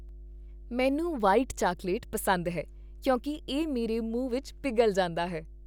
ਮੈਨੂੰ white chocolate ਪਸੰਦ ਹੈ ਕਿਉਂਕਿ ਇਹ ਮੇਰੇ ਮੂੰਹ ਵਿੱਚ ਪਿਘਲ ਜਾਂਦਾ ਹੈ।